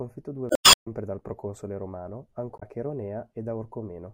sconfitto due sempre dal proconsole romano, ancora a Cheronea ed a Orcomeno.